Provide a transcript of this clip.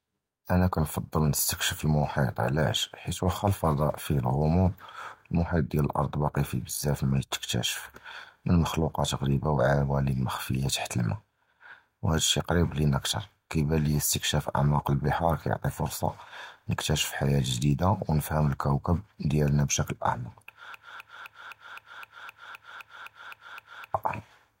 אִנַא קִנְפַדַּל נִסְתַכְּשְפּ אִל-מֻחִيط, עַלַאש? חִית וַחְכָּא אִל-פַצַ'אא פִיה אִל-עֻמוּם, אִל-מֻחִيط דִיַּל אִל-אַרְד בַּאקִי פִיה בְּזַאף מַא יִתְכְּתַשְּפ. מִן מֻחַלְקֻוּת עַגְ'יבָה וְעֻוָאלְם מְחֻפִּיָה תַחְת אִל-מַא, וְהַד שִי קְרִיב לִינָא כְתְּר. קִיְבָּאן לִיָא אִסְתִכְּשַּאפ אַעְמַאק אִל-בְּחַאר קִתְּעַטִּי פְרְסָה נִקְתַּשְּפ חַיַאת גְ'דִידָה, וְנִפְהַם אִל-כּוּכַּב דִיַּלְנָא בְּשֻכּוּל אַעְמָק, אִל-פַצַ'אא.